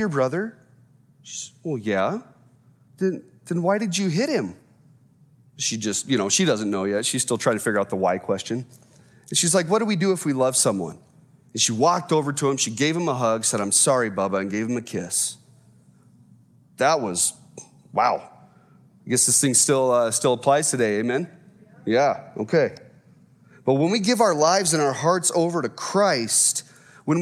your brother? She said, well, yeah. Then, then why did you hit him? She just, you know, she doesn't know yet. She's still trying to figure out the why question. And she's like, what do we do if we love someone? And she walked over to him. She gave him a hug, said, I'm sorry, Bubba, and gave him a kiss. That was, wow. I guess this thing still, uh, still applies today. Amen. Yeah, okay. But when we give our lives and our hearts over to Christ, when